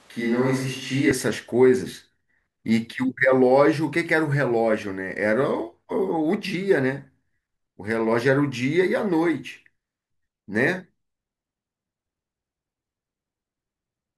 que não existia essas coisas e que o relógio, o que que era o relógio, né? Era o o- o dia, né? O relógio era o dia e a noite, né?